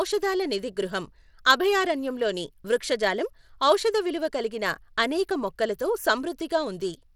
ఔషధాల నిధి గృహం, అభయారణ్యంలోని వృక్షజాలం ఔషధ విలువ కలిగిన అనేక మొక్కలతో సమృద్ధిగా ఉంది.